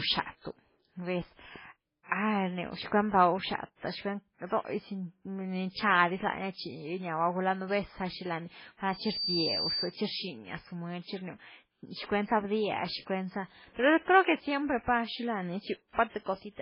xatu, pues ¡ah! Rniu, chicen bdaw xata, chicuen, doisy mer nia nincha dis naña chi niaua, gulá nú vez za xilani chi rdieu chi rxiñasu mëly chi rniu chicuen za bdie chicuen za per, yo creo que siempre pa siupa th cositas